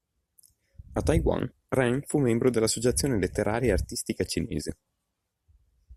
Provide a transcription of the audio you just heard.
A Taiwan, Ren fu membro dell'Associazione Letteraria e Artistica Cinese.